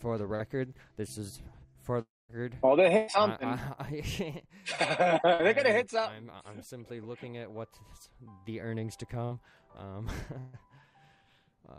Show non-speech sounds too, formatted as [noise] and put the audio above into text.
For the record, this is for record. Oh, they hit something. I, I, I, [laughs] [laughs] They're gonna hit something. I'm, I'm, simply looking at what the earnings to come. Um, Brown [laughs]